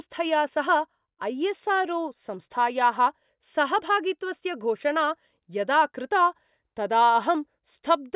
सह I S R O संस्थायाः सहभागित्वस्य घोषणा यदा कृता तदा अहं स्तब्धः